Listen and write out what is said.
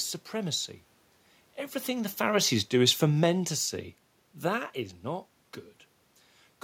supremacy. Everything the Pharisees do is for men to see. That is not good.